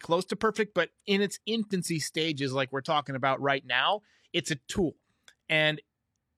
close to perfect, but in its infancy stages, like we're talking about right now, it's a tool. And,